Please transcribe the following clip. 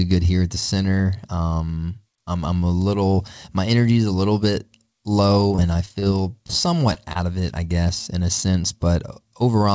good here at the center. Um, I'm I'm a little my energy's a little bit low and I feel somewhat out of it, I guess, in a sense. But overall,